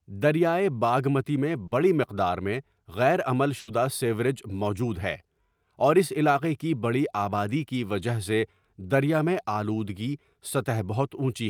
دریائے باگمتی میں بڑی مقدار میں غیر عمل شدہ سیوریج موجود ہے، اور اس علاقے کی بڑی آبادی کی وجہ سے دریا میں آلودگی سطح بہت اونچی